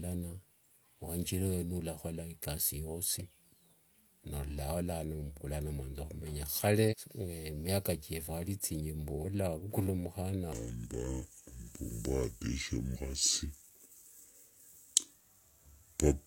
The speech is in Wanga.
wanjirayo niwalakhola ikasi yosi nilulao lano khuvukulana mwanza khumenya. Khale miaka thiefu khwalithingi mbu oula wavukhula mukhana mba nomba wateshia mukhasi